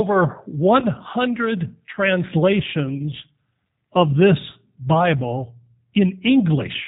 over 100 translations of this Bible in English.